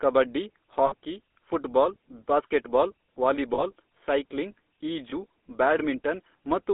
kabaddi, hockey, football, basketball, volleyball, cycling, ಈಜು, badminton ಮತ್ತು